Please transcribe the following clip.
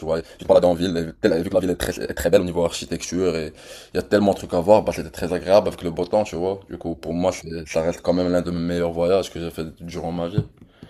vois. et Tu te baladais en ville, et tel- et vu que la ville est très, est très belle au niveau architecture, et il y a tellement de trucs à voir, bah, c'était très agréable avec le beau temps, tu vois. Du coup, pour moi, c'est- ça reste quand même l'un de mes meilleurs voyages que j'ai fait durant ma vie.